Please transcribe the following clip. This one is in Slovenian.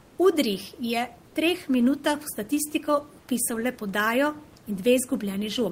Udrih je treh minutah v statistiko vpisal le podajo in dve izgubljeni žogi.